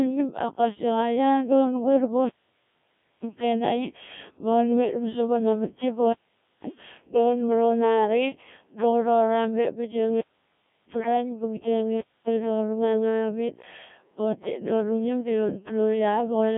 unam ngim a quasik ayia dun guirl kenaqi bunmit ba savun avatki Da mrum nari da qurlura biip bigia barlaing bigie ngilngil dura ngang avit butit dura ngim di untlu qia vuk i